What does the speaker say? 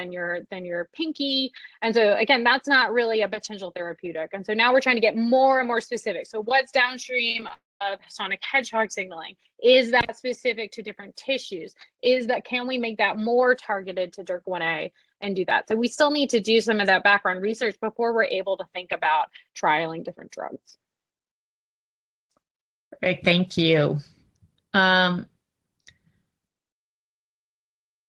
than your than your pinky and so again that's not really a potential therapeutic and so now we're trying to get more and more specific so what's downstream of sonic hedgehog signaling is that specific to different tissues is that can we make that more targeted to DYRK1A and do that so we still need to do some of that background research before we're able to think about trialing different drugs Great, thank you um,